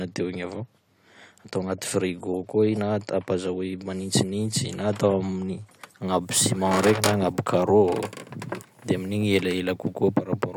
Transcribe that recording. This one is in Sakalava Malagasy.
teo igny avao, atao agnaty frigo koa i na at- ampazahoy manintsinintsy na atao amin'ny agnabo ciment regny na agnabo carreau de amin'igny i elaela kokoa par rapport